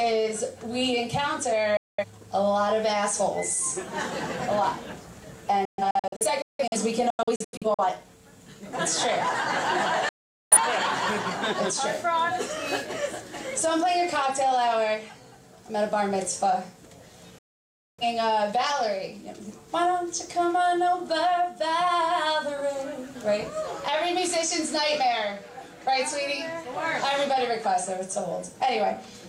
is we encounter a lot of assholes. A lot. And uh, the second thing is we can always be bought. That's true. That's true. So I'm playing a cocktail hour. I'm at a bar mitzvah. singing uh, Valerie. Why don't you come on over, Valerie? Right? Every musician's nightmare. Right, sweetie? Everybody requests it. It's old. Anyway,